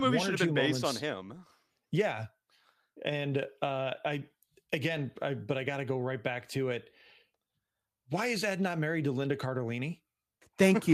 movie should have been based moments. on him. Yeah, and uh, I again, I, but I got to go right back to it why is Ed not married to Linda Cardellini? Thank